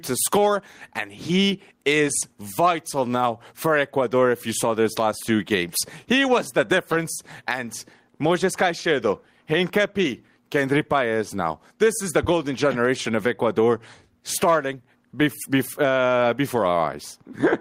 to score, and he is vital now for Ecuador. If you saw those last two games, he was the difference. And Moises Caicedo, Hincapié, Kendry Paez. Now, this is the golden generation of Ecuador, starting bef- bef- uh, before our eyes.